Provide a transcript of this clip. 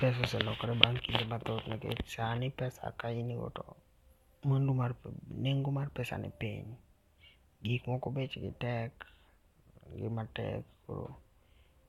pesa oselokore bang kinde mathoth nikech sani pesa ka in go to mwandu, nengo mar pesa ni piny. Gik moko bech gi tek ngima tek koro